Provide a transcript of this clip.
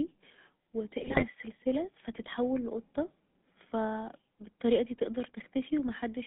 و تقلع السلسلة فتتحول لقطة ف بالطريقة دي تقدر تختفي و محدش